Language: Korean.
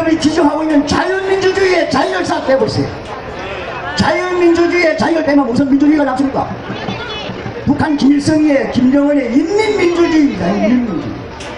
규정하고 있는 자유민주주의의 자유를 싹 빼보세요. 자유민주주의의 자유를 빼면 무슨 민주주의가 남습니까? 북한 김일성의 김정은의 인민민주주의입니다. 인민민주주의.